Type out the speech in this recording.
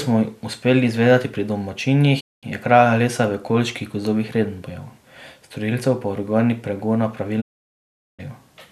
smo uspeli zvedeti pri domačinih, je kraja lesa v okoliških gozdovih reden pojav, storilcev pa organi pregona praviloma odkrijejo.